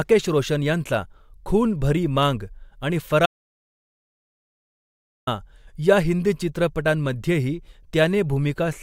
राकेश रोशन यांचा 'खून भरी मांग' आणि फराह ना' या हिंदी चित्रपटांमध्येही त्याने भूमिका